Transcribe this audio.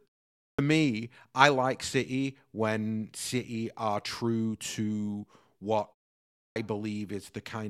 for me, I like City when City are true to what I believe is the kind